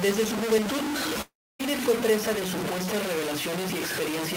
Desde su juventud, Clotilde fue presa de supuestas revelaciones y experiencias